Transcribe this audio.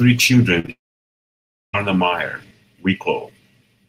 three children Barnamire, Wicklow.